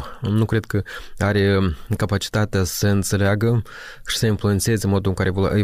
nu cred că are capacitatea să înțeleagă și să influențeze modul în care